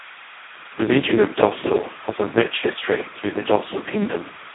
The region of Dosso has a rich history through the Dosso Kingdom.